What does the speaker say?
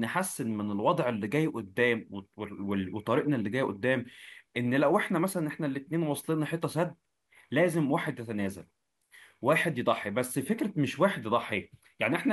نحسن من الوضع اللي جاي قدام و- و- وطريقنا اللي جاي قدام ان لو احنا مثلا احنا الاتنين واصلين لحته سد لازم واحد يتنازل واحد يضحي بس فكرة مش واحد يضحي يعني احنا